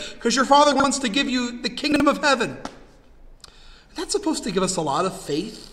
because your Father wants to give you the kingdom of heaven. And that's supposed to give us a lot of faith